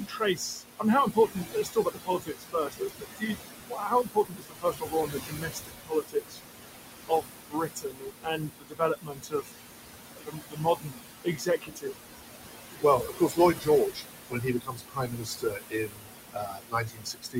trace? I mean, how important? Let's talk about the politics first. Let's. Do you? How important is the First World War on the domestic politics of Britain and, and the development of the, the modern executive well, of course, Lloyd George, when he becomes Prime Minister in uh, 1916,